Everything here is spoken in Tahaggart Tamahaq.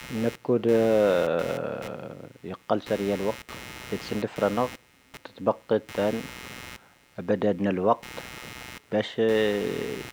ⵏⴽⵓⴷ ⵢⵓⴽⴰⵍ ⵙⴰⵔⵉⵢⴰⵍ ⵡⴰⴽⵉⵜ, ⵉⵜ'ⵙ ⵉⵏⴷⵉⴼⵔⴰⵏⴰⴳ, ⵜⵜⴱⴰⵇⵉⵜ ⵏⴰⴱⴰⴷⴰⴷⵏⴰ ⵍⵡⴰⴽⵉⵜ, ⴱⴰⵙⵀⴻ